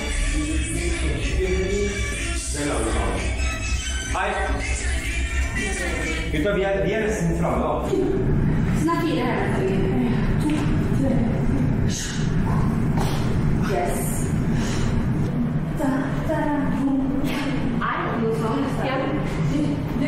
Hei. Gutta, vi er, vi er nesten framme, da. Snakk fire her. Yes. Da, da,